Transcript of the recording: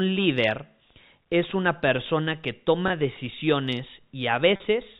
líder es una persona que toma decisiones y a veces